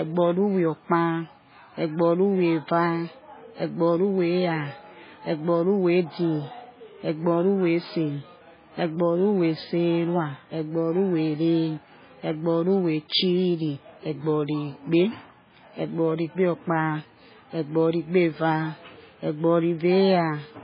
egboru uwe okpa, egboru uwe eva, egboru uwe era, egboru uwe edge, egboru uwe ise̱, egboru uwe iserua, egboru uwe ere̱, egboru̱ uwe itchiri, egbori igbe, egbori igbe okpa, egbori igbe eva, egbori eva era,